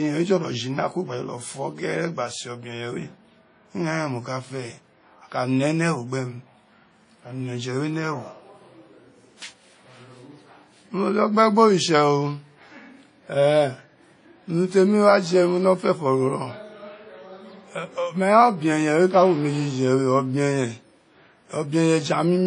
we fina kuro gba jolo fo ghere gba se obe eyen we igba re mo ka fe a ka ne ri ewo gbe ni a ka ne oje we ni ewo mo do kpe go ri tse urun temi wa ju orowun ino wino fofo ro ma obe eyen e ka wu mi jije obe eyen obe eyen eja mimi